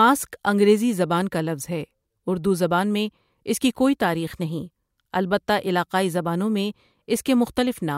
mask انگریزی زبان کا لفظ ہے، اردو زبان میں اس کی کوئی تاریخ نہیں البتہ علاقائی زبانوں میں اس کے مختلف